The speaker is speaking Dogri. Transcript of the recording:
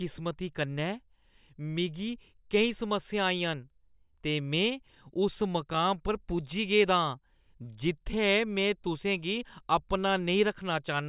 बदकिस्मती कन्नै मिगी केईं समस्यां आइयां न ऐ ते में उस मुकाम पर पुज्जी गेदा आं जित्थै में तुसें गी अपना नेईं रक्खना चाह्‌न्नां।